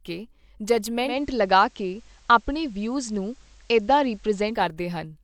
ਕਰਕੇ, ਜੱਜਮੈਂਟ ਲਗਾ ਕੇ ਆਪਣੇ ਵਿਊਜ਼ ਨੂੰ ਇੱਦਾਂ ਰੀਪ੍ਰਜੈਂਟ ਕਰਦੇ ਹਨ